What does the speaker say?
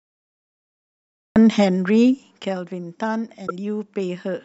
Henri Kelvin Tan and Liu Peihe